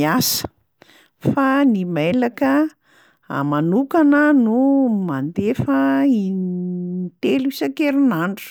asa fa ny mailaka manokana no mandefa in- telo isan-kerinandro.